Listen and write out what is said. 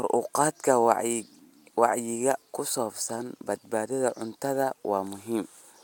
u qaadista wacyiga ku saabsan badbaadada cuntada waa muhiim.